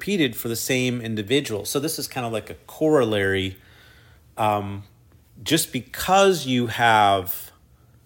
repeated for the same individual. So this is kind of like a corollary. Um, just because you have